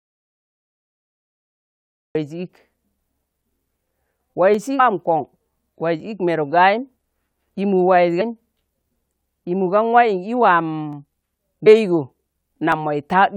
waiz ik, waiz ik waam kon, waiz ik meruk gayim, imu waiz gayem imu gan wayin, i waam weigo nam moi tạak